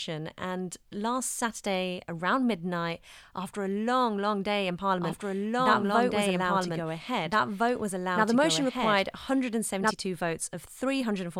and last Saturday, around midnight, after a long, long day in Parliament, that vote was allowed to go ahead. Now, the motion required 172 votes of 342